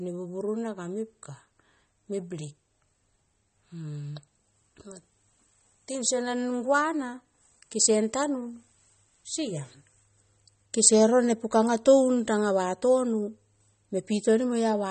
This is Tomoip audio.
ne boboro na ka mepka me blik. Ti seneng gua na kesen tanun siam kese ro puka nga toun tanga va tono me ne